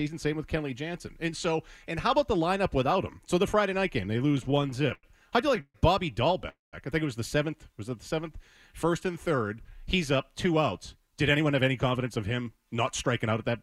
Same with Kenley Jansen. And so, and how about the lineup without him? So the Friday night game, they lose one zip. I do like Bobby Dalbec. I think it was the seventh. Was it the seventh? First and third. He's up, two outs. Did anyone have any confidence of him not striking out at that